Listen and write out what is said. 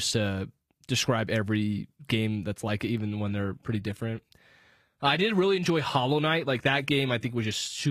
to describe every game that's like it, even when they're pretty different. Uh, I did really enjoy Hollow Knight. Like that game, I think was just